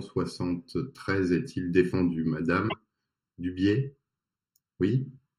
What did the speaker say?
soixante-treize est-il défendu, madame Dubié ? Oui.